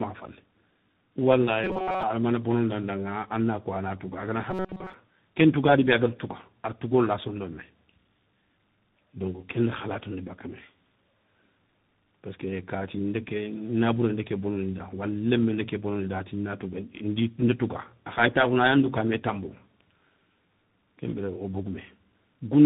makha falé. Wala éywa ada mané bonondandaŋa ana ko ana touga agana hara touga ké ntougadi bé agada touga, ada tougo la sondomé donko kenda kha latondi baka mé. paski kati nda ké nabouré nda ké bonondida wala lémé nda ké bonondi da ati na touga, nda touga a khayi takhounou a ya ndouka a mé tanbo. Kenbiré wo bogoumé. gouné